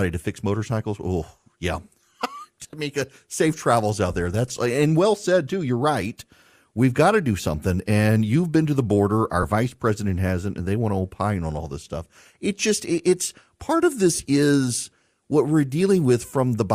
to fix motorcycles. Oh, yeah. Tamika, safe travels out there. That's and well said too. You're right. We've got to do something. And you've been to the border. Our vice president hasn't, and they want to opine on all this stuff. It just it's part of this is what we're dealing with from the